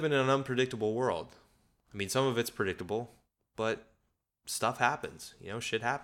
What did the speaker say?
in an unpredictable world. I mean, some of it's predictable, but stuff happens, you know, shit